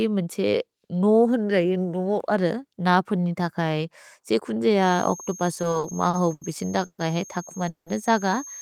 मन्छे नोउ हुन्दैये, नोउ अर्र नाफुन् नि थगै। त्से खुन् जैय ओक्तो पसोक् महौ पिसिन्दगै है, थगु मन जग